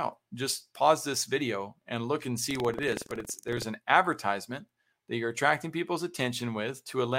out. Just pause this video and look and see what it is. But it's there's an advertisement that you're attracting people's attention with to a